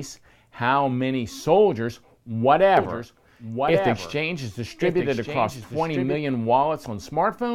how many soldiers, whatever, if the exchange is distributed across 20 million wallets on smartphones,